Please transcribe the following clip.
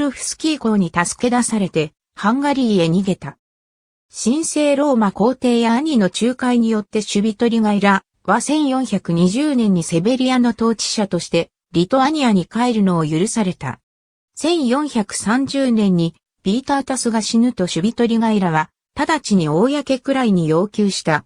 ルフスキー公に助け出されて、ハンガリーへ逃げた。神聖ローマ皇帝や兄の仲介によってシュビトリガイラは1420年にセベリアの統治者としてリトアニアに帰るのを許された。1430年にピーター・タスが死ぬと守備取りガイラは、直ちに公くらいに要求した。